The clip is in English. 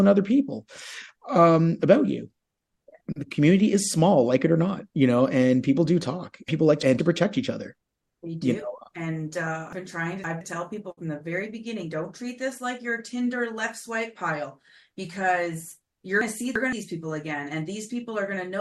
other people um, about you. The community is small, like it or not, you know, and people do talk, and people like to protect each other. We do. You know? And uh, I've been trying to tell people from the very beginning: don't treat this like your Tinder left swipe pile, because you're going to see these people again and these people are going to know